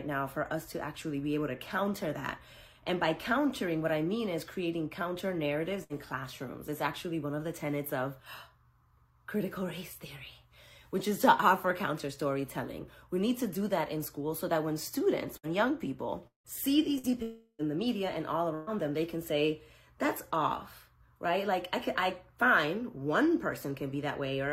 now for us to actually be able to counter that and by countering, what I mean is creating counter narratives in classrooms. It's actually one of the tenets of critical race theory, which is to offer counter storytelling. We need to do that in school so that when students, when young people see these depictions in the media and all around them, they can say, that's off, right? Like I can, I find one person can be that way or